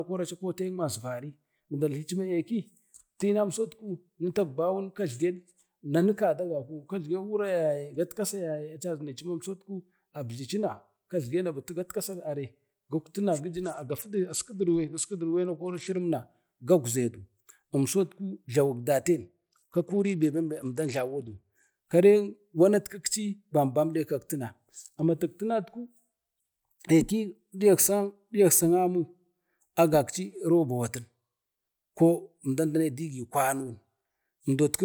kori a aci akoteyim mazvari na dalhi ma akia tinansoku nutabgu awun kajlage nanu kada gaku katlegen gatkasa raye wuraya yaye dazinii ma umchet ku ajidina gas kin irwe kori tlərem na gaskudurwen, keskudu erwanna kori tlalamin na gakzedu imsot ku jlawuk daten ka kuribe umdau jlauwudu, kare wanaktikci bam bam ne kak tina amatuk tunatku jluwuk datan ka kuribe emdan jlawudu karen wanatkekci bambam dak kak tina aki amatik tina aki ɗiyaksa amu agakci robawatin ko emdan dane digi kwano bam bam ne